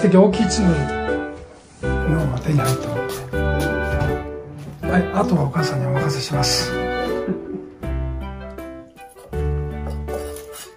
的大きい粒のが手に入ったので、はい、あとはお母さんにお任せします